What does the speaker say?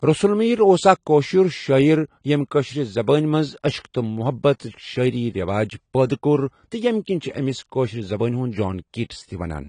رَسول ميٖر اۄس اَکھہ کٲشُر شٲعر یم کٲشُر زَبانہِ مَنٛز عشق تہٕ محبت شٲعِری رواج پٲدٕ کور، یمہِ کِن چَھہ اَمِس کٲشرِ زَبانہِ ہُند جان کیٹس تہِ ونان۔